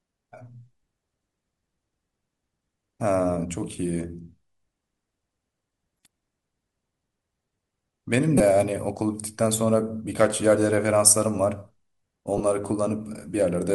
Ha, çok iyi. Benim de yani okul bittikten sonra birkaç yerde referanslarım var. Onları kullanıp bir yerlerde